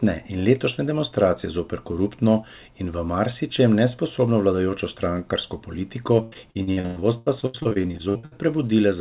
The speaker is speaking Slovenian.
in letošnje demonstracije zoper koruptno in v marsičem nesposobno vladajočo strankarsko politiko in njena vodstva so v Sloveniji zopet prebudile